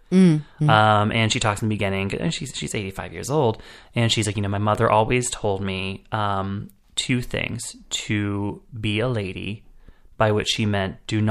Mm-hmm. Um, and she talks in the beginning, and she's she's 85 years old, and she's like, you know, my mother always told me um, two things: to be a lady, by which she meant do